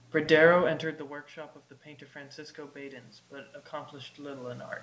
Bredero entered the workshop of the painter Francisco Badens, but accomplished little in art.